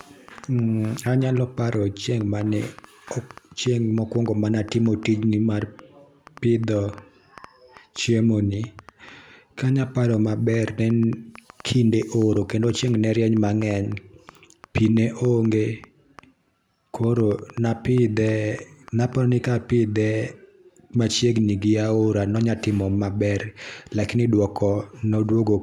Anyalo paro chieng mokuongo ane. atimo tijni mar pidho chiemo ni, anya paro mangeny ne en kinde oro kendo chieng ne rieny mangeny ,pii ne onge koro napidh e,napani kapidhe machiegni gi aora nonya timo maber lakini duoko noduogo